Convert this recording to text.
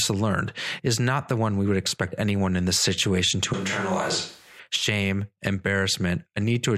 Russa learned is not the one we would expect anyone in this situation to internalize shame, embarrassment, a need to